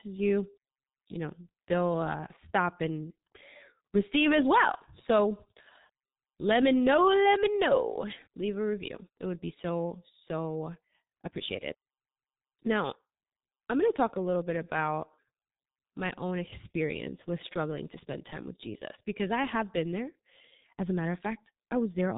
you, you know, they'll uh, stop and receive as well. So let me know, let me know. Leave a review. It would be so, so appreciated. Now, I'm going to talk a little bit about my own experience with struggling to spend time with Jesus because I have been there. As a matter of fact, I was there